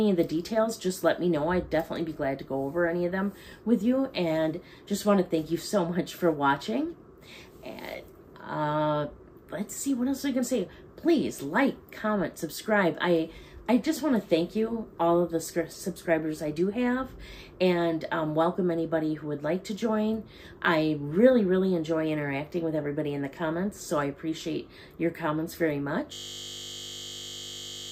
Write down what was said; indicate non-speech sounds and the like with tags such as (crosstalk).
of the details, just let me know. I'd definitely be glad to go over any of them with you. And just want to thank you so (laughs) much for watching. And uh, let's see, what else I can say? Please like, comment, subscribe. I I just want to thank you, all of the subscribers I do have, and um, welcome anybody who would like to join. I really, really enjoy interacting with everybody in the comments, so I appreciate your comments very much.